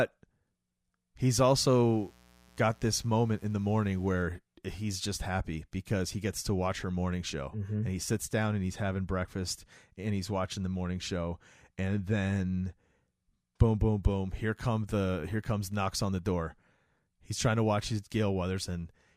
he's also got this moment in the morning where he's just happy because he gets to watch her morning show mm-hmm. and he sits down and he's having breakfast and he's watching the morning show and then boom boom boom here come the here comes knocks on the door he's trying to watch his gale weathers and